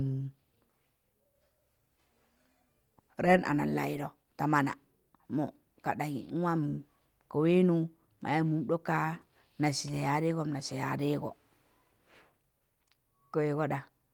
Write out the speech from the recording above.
ren ana laị dọ ta mana mọ ka ɗaṇyị a wam ka wẹẹnụ mọ ya mụm ɗọk kaa nassịje ya ɗịịgọm nassẹ yadịịgọ ka wẹẹgọ ɗa,